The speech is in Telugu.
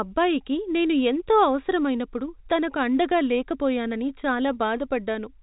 అబ్బాయికి నేను ఎంతో అవసరమైనప్పుడు తనకు అండగా లేకపోయానని చాలా బాధపడ్డాను.